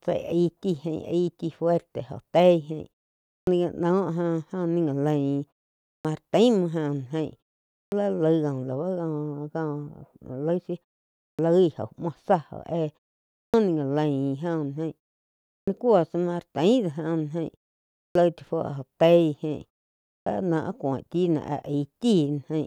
tsai aí chi, ai chi fuerte jo teí jain ni gáh no joh jo ni gá lain martin muo joh aín li laig go lau có-có la laig shiu jó loih jóh muo záh éh ni já lain óh ná jain ni cúo san martin lá jó ni jain aig cha fuo jo teig jaín áh-áh no áh cúo chi no áh aig chi jain